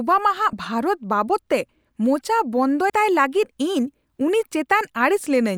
ᱳᱵᱟᱢᱟᱼᱟᱜ ᱵᱷᱟᱨᱚᱛ ᱵᱟᱵᱚᱫᱛᱮ ᱢᱚᱪᱟ ᱵᱚᱱᱫᱚᱭ ᱛᱟᱭ ᱞᱟᱹᱜᱤᱫ ᱤᱧ ᱩᱱᱤ ᱪᱮᱛᱟᱱ ᱟᱹᱲᱤᱥ ᱞᱤᱱᱟᱹᱧ